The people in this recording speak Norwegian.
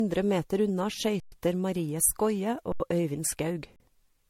hundre meter unna skøyter Marie Skoie og Øyvind Skaug.